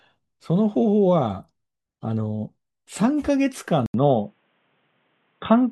その方法は、あの、3ヶ月間の観